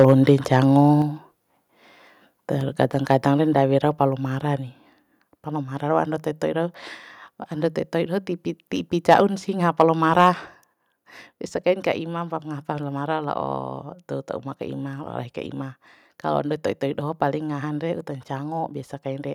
londe ncango ter kadang kadang re ndawi rau palo mara ni palo mara rau andou to'i to'i rau andou to'i to'i doho ti ipi ti ipi ca'un sih ngaha palomara biasa kain ka ima mpam ngaha palomara la'o dou ta uma ka ima rahi ka ima kalo ndouto'i to'i doho paling ngahan re uta ncango biasa kain re